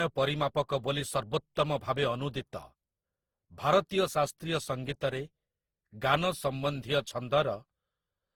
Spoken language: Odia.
ପରିମାପକ ବୋଲି ସର୍ବୋତ୍ତମ ଭାବେ ଅନୁଦିତ, ଭାରତୀୟ ଶାସ୍ତ୍ରୀୟ ସଙ୍ଗୀତରେ ଗାନ ସମ୍ବନ୍ଧୀୟ ଛନ୍ଦର